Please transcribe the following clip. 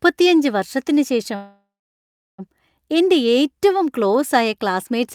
മുപ്പത്തിയഞ്ച് വർഷത്തിനുശേഷം എന്‍റെ ഏറ്റവും ക്ലോസ് ആയ ക്ലാസ്സ്മേറ്റ്സിനെ